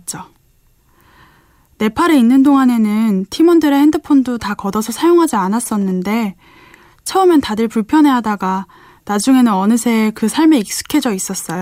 네팔에 있는 동안에는 팀원들의 핸드폰도 다 걷어서 사용하지 않았었는데 처음엔 다들 불편해하다가 나중에는 어느새 그 삶에 익숙해져 있었어요.